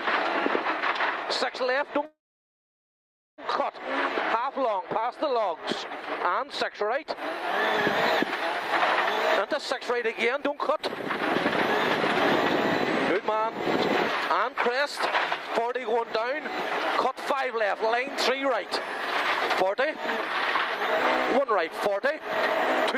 Six left, don't cut. Half long, past the logs. And six right. the six right again, don't cut. Good man. And crest. 41 down. Cut five left. Lane three right. 40. One right, 40. Two